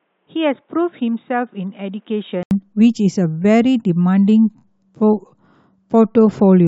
he has proved himself in education which is a very demanding portfolio